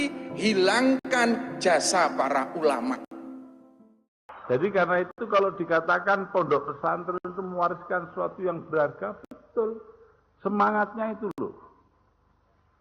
hilangkan jasa para ulama. Jadi karena itu kalau dikatakan pondok pesantren itu mewariskan sesuatu yang berharga, betul. Semangatnya itu loh.